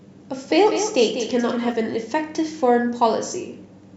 a failed state cannot have an effective foreign policy